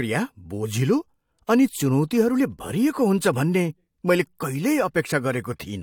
बोझिलो अनि चुनौतीहरूले भरिएको हुन्छ भन्ने मैले कहिल्यै अपेक्षा गरेको थिइनँ।